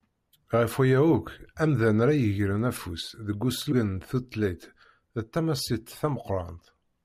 Γef waya akk, amdan ara yegren afus deg uslugen n tutlayt d tamasit tameqqrant.